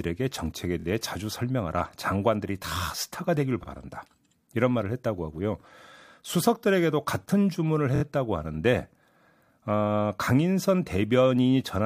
정책에 대해 자주 설명하라. 장관들이 다 스타가 되길 바란다. 이런 말을 했다고 하고요. 수석들에게도 같은 주문을 했다고 하는데 어, 강인선 대변인이 전한